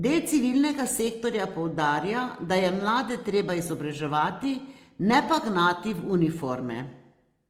Del civilnega sektorja poudarja, da je mlade treba izobraževati, ne pa gnati v uniforme.